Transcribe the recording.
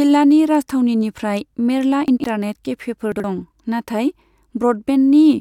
जिल्लानि राजथावनिनिफ्राय मेरला इन्टारनेट केफेफोर दं, नाथाय ब्रडबेन्डनि